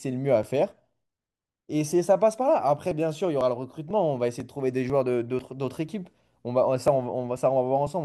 c'est le mieux à faire. Et c'est, ça passe par là. Après, bien sûr, il y aura le recrutement, on va essayer de trouver des joueurs de, d'autres, d'autres équipes. On va, ça, on, va, on va- ça, on va voir ensemble.